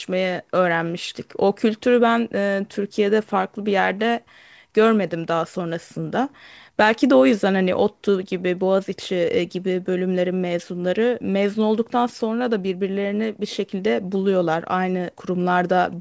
aşmayı öğrenmiştik. O kültürü ben e, Türkiye'de farklı bir yerde görmedim daha sonrasında. Belki de o yüzden hani ODTÜ gibi, Boğaziçi e, gibi bölümlerin mezunları mezun olduktan sonra da birbirlerini bir şekilde buluyorlar. Aynı kurumlarda